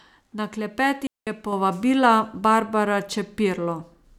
Na klepet je povabila Barbara Čepirlo.